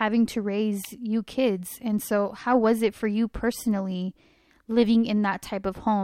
having to raise you kids. And so, how was it for you personally living in that type of home,